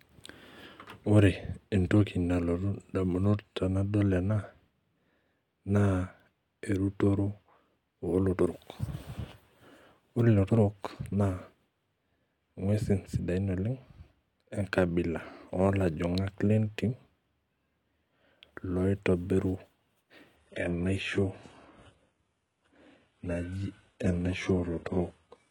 Orebentoki nalotu ndamunot tanadol ena na enturoto olotorok ore lotorok na ngwesi sidain oleng enkabila olajangak lentim oitobiru enasho naji emasiho olotorok